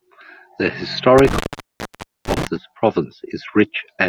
The historical this province is rich